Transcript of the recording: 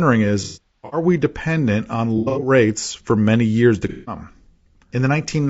wondering is are we dependent on low rates for many years to In the 1990s,